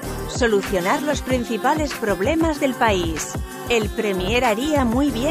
solucionar los principales problemas del país. El Premier haría muy bien